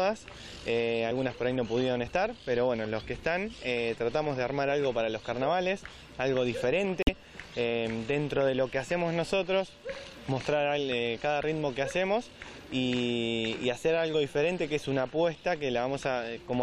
todas, eh, algunas por ahí no pudieron estar, pero bueno, los que están eh, tratamos de armar algo para los carnavales, algo diferente, dentro de lo que hacemos nosotros, mostrar cada ritmo que hacemos y, y, hacer algo diferente que es una apuesta que la vamos a, como